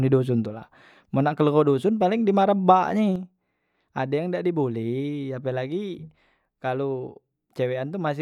di duson tula men nak keluo duson paling di marah baknye ade yang dak di boleh apelagi kalu cewekan tu masi